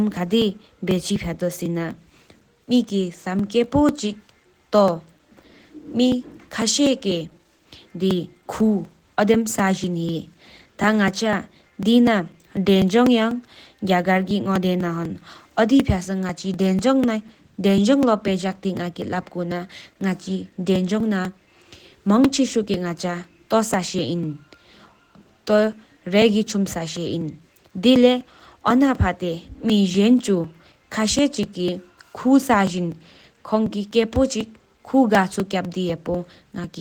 དེ་ལ་ཨོ་ན་ པོ་བུ་སྐུ་རྐོར་འགྲེས་གཅིང་འབད་མཁྲེག་གཅིང་ཐུ་རགས་གཅིག་ཀྱི་ཁུ་ཤག་གཅིང་དྲགས་བརྒྱ་གག